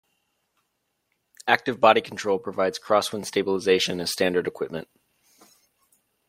Active Body Control provides crosswind stabilization as standard equipment.